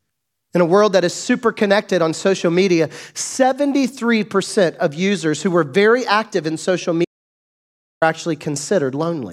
In a world that is super connected on social media, 73% of users who were very active in social media actually considered lonely.